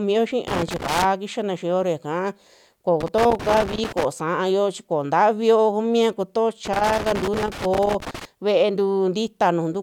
mio xia chi ya ka'a kixa na xiyo ra yaka kokuto kuavi ko'o sa'a yoo, chi ko'o ntavi yoo ku mia kutoo chaakantu na koo ve'entu ntita nujuntu